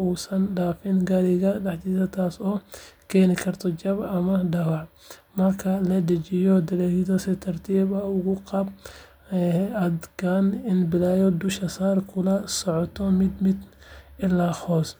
uusan u dhaqaaqin gaariga dhexdiisa taasoo keeni karta jab ama dhaawac. Marka la dejinayo, dalagga si tartiib ah uga qaad gaariga adigoo ka bilaabaya dusha sare kuna soconaya mid mid ilaa hoose,